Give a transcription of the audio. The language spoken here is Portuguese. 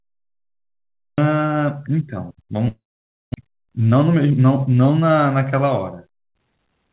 Ah, então, vamos Não no mesmo, não, não na, naquela hora.